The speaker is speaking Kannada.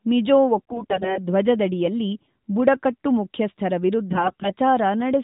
ಮಿಜೋ ಒಕ್ಕೂಟದ ಧ್ವಜದಡಿಯಲ್ಲಿ ಬುಡಕಟ್ಟು ಮುಖ್ಯಸ್ಥರ ವಿರುದ್ಧ ಪ್ರಚಾರ